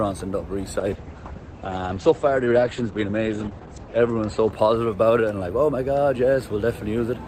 in the Upper East Side. Um, so far, the reaction's been amazing. Everyone's so positive about it and like, oh my God, yes, we'll definitely use it.